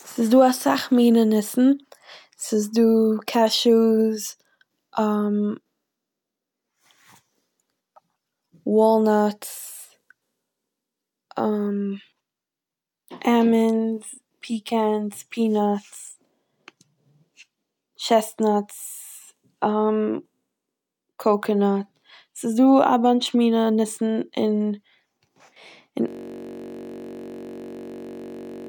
ס'איז דא אסאך מינע ניסן, ס'איז דא קעשאס, וואלנאטס עלמאנדס, פיקענס, פינאטס, טשעסנאטס, קאקענאט, ס'איז דא א באנטש מינע ניסן און- און